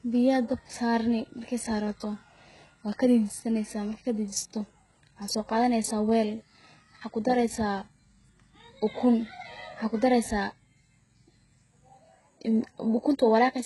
Biya dabka saraneysa, marka sarato wad kadeejisaneysa, markid kadeejisato maxa soo qadaneysa wel, maxa kudareysa ukun, ukunta wad walaqeysa